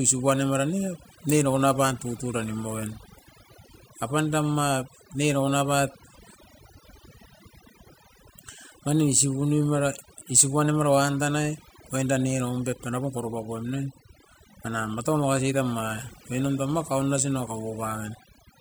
tsugu a ne mara ne, ni rogon apan tutui ra nimouen. Apan dan mat ne roun abat anui sigunuin marat isop wan i mara wan danai, oin danai raun bek tanai iro bo porobo po ne, anai maton noua sitam ma rinon mo makau nasina kau wau ain.